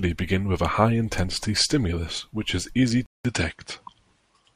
begin with a high intensity stimulus, which is easy to detect.